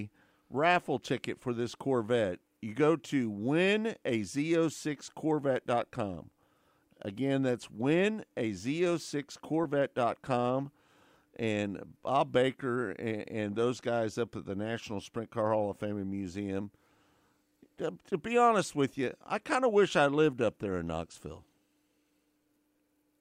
raffle ticket for this Corvette, you go to winaz06corvette.com. Again, that's winaz06corvette.com. And Bob Baker and, and those guys up at the National Sprint Car Hall of Fame and Museum. To, to be honest with you, I kind of wish I lived up there in Knoxville.